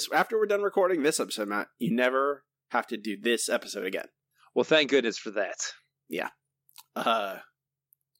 after we're done recording this episode, Matt, you never have to do this episode again. Well, thank goodness for that. Yeah. Uh,